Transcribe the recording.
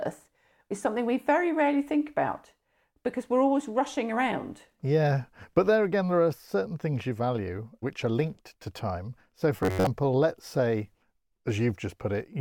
earth, is something we very rarely think about because we're always rushing around. Yeah, but there again, there are certain things you value which are linked to time. So, for example, let's say, as you've just put it, you